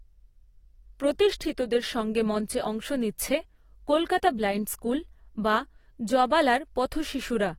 প্রতিষ্ঠিতদের সঙ্গে মঞ্চে অংশ নিচ্ছে কলকাতা ব্লাইণ্ড স্কুল বা জবালার পথশিশুরাও